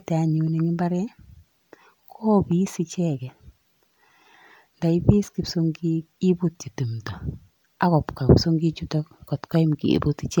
anyuun en mbaret kobois ichegeet ye ibis psiongik ibutyii tumdo ako kobwa psiongik chutoon koot koyaam kebuut.